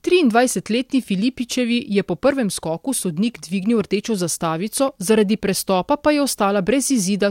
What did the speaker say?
Triindvajsetletni Filipičevi je po prvem skoku sodnik dvignil rdečo zastavico, zaradi prestopa pa je ostala brez izida